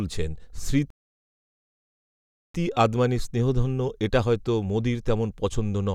বলছেন স্মৃতি আডবাণীর স্নেহধন্য এটা হয়তো মোদীর তেমন পছন্দ